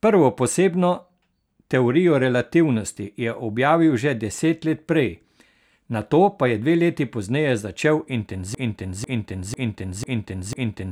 Prvo, posebno teorijo relativnosti, je objavil že deset let prej, nato pa je dve leti pozneje začel intenzivno